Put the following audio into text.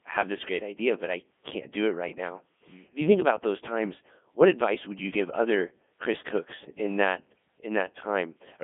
have this great idea, but I can't do it right now. Mm-hmm. If you think about those times, what advice would you give other Chris Cooks in that in that time,